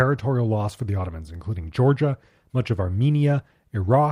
territorial loss for the Ottomans, including Georgia, much of Armenia, Iraq,